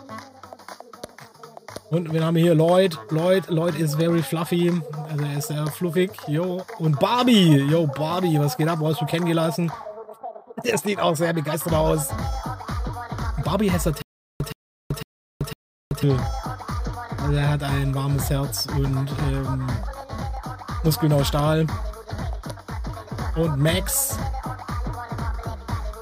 Und wir haben hier Lloyd. Lloyd, Lloyd ist very fluffy. Also er ist sehr fluffig. Yo. Und Barbie. Yo, Barbie, was geht ab? Wo hast du kennengelassen? Der sieht auch sehr begeistert aus. Barbie has a tender steel. Also er hat ein warmes Herz und ähm, Muskeln aus Stahl. Und Max